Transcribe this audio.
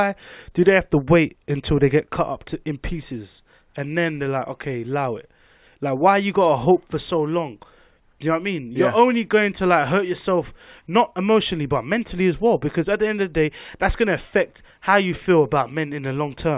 do they have to wait until they get cut up to, in pieces and then they're like, okay, allow it? Like, why you gotta hope for so long? Do you know what I mean? You're yeah. only going to like hurt yourself, not emotionally, but mentally as well, because at the end of the day, that's gonna affect how you feel about men in the long term,